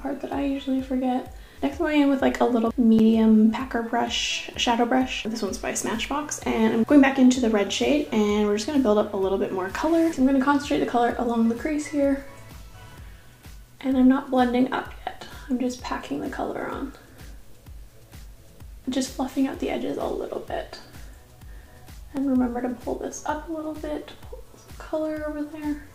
part that I usually forget. Next I'm going in with like a little medium packer brush, shadow brush. This one's by Smashbox and I'm going back into the red shade and we're just going to build up a little bit more color. So I'm going to concentrate the color along the crease here and I'm not blending up yet. I'm just packing the color on. Just fluffing out the edges a little bit. And remember to pull this up a little bit, pull color over there